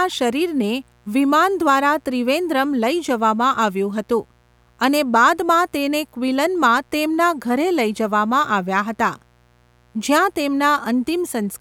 શરીરને વિમાન દ્વારા ત્રિવેન્દ્રમ લઈ જવામાં આવ્યું હતું અને બાદમાં તેને ક્વિલનમાં તેમના ઘરે લઈ જવામાં આવ્યા હતા, જ્યાં તેમના અંતિમ સંસ્કાર